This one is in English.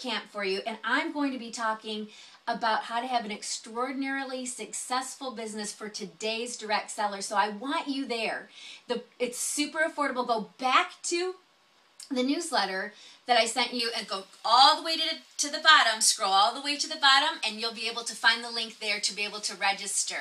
camp for you. And I'm going to be talking about how to have an extraordinarily successful business for today's direct seller. So I want you there. The, it's super affordable. Go back to the newsletter that I sent you and go all the way to, to the bottom, scroll all the way to the bottom, and you'll be able to find the link there to be able to register.